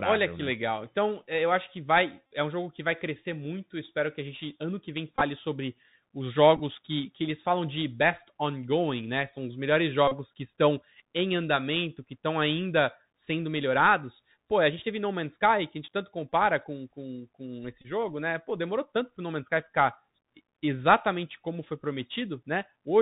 Olha que né? legal. Então, é, eu acho que vai. É um jogo que vai crescer muito. Espero que a gente, ano que vem, fale sobre os jogos que, que eles falam de best ongoing, né? São os melhores jogos que estão em andamento, que estão ainda sendo melhorados. Pô, a gente teve No Man's Sky, que a gente tanto compara com, com, com esse jogo, né? Pô, demorou tanto pro No Man's Sky ficar exatamente como foi prometido, né? Hoje